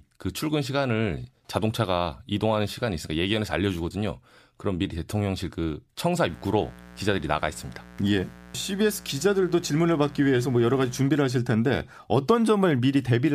그 출근 시간을 자동차가 이동하는 시간이 있으니까 예견에서 알려주거든요. 그럼 미리 대통령실 그 청사 입구로 기자들이 나가 있습니다. 예. CBS 기자들도 질문을 받기 위해서 뭐 여러 가지 준비를 하실 텐데 어떤 점을 미리 대비를